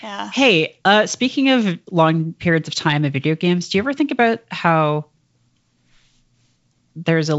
yeah. hey, uh, speaking of long periods of time in video games, do you ever think about how there's